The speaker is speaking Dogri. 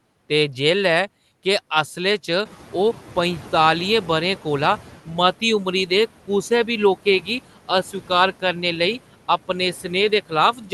न ते जेल्लै के असलै च, ओह् पंतालियें बʼरें कोला मती उमरी दे कुसै बी लोकें गी अस्वीकार करने लेई अपने सनेहे दे खलाफ